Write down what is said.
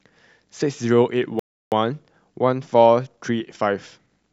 six zero eight one one four three five